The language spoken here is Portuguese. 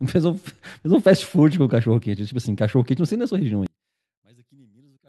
Fez um, fez um fast food com o cachorro quente. Tipo assim, cachorro quente, não sei na sua região aí. Mas aqui em Minas, o